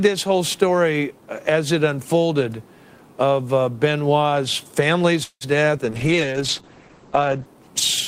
this whole story uh, as it unfolded of uh, Benoit's family's death and his uh,